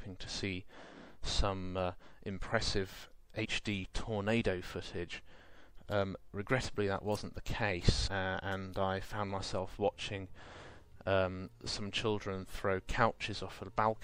to see some uh, impressive HD tornado footage. Um, regrettably, that wasn't the case, uh, and I found myself watching um, some children throw couches off a balcony.